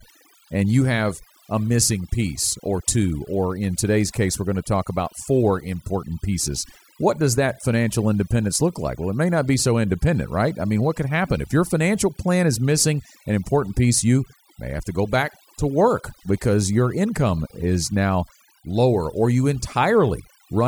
and you have a missing piece or two, or in today's case, we're going to talk about four important pieces. What does that financial independence look like? Well, it may not be so independent, right? I mean, what could happen? If your financial plan is missing an important piece, you may have to go back to work because your income is now lower or you entirely run